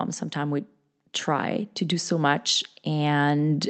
sometimes we try to do so much and we